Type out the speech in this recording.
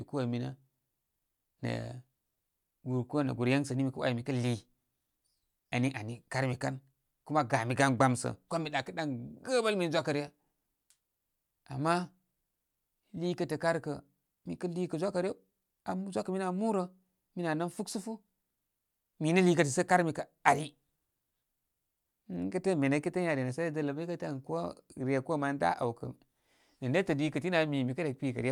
koo minə nə gúr koo nə gúr yeŋsə nə mi kə ‘way mi kə lii. Ən niani karmi kan kuma gami gan gbamsə kuma ami ɗakəɗan gəbəl min zwakəryə. Ama liikətə kar kə, mikə lii kə zwakə ryə, zwákə minə aa múrə, mi na nan fúk səfú. Minə liikətə sə karmi kə ari. Ikə təə ən mene i təə ən aa re nasarai dələ bə, ikə təə ən ko rye koo manə da áw kə nə nétə liikətə inə ari bə mikə mikə re kpikə rye